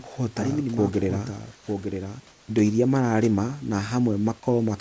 arĩmi nĩmakũhota kuongerera indo iria mararĩma, na hamwe makoo